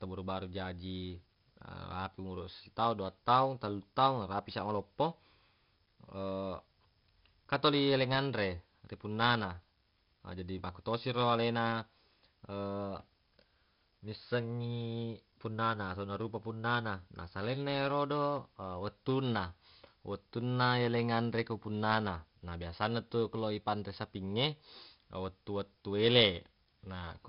baru-baru jaji narapi umuruq sitaung duattaung telluttaung narapi sia maloppo kan toli yaleng anre ri punnana ma jadi makkutosi ro alena missengngi punnana atau narupa punnana na selainna ero do wettunna wettunna yaleng anre ko punnana na biasanna tu ko ipanre sapingnge wettu-wettu ele na